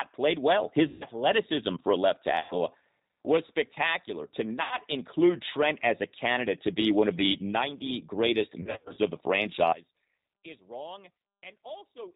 played well. His athleticism for a left tackle was spectacular. To not include Trent as a candidate to be one of the 90 greatest members of the franchise is wrong and also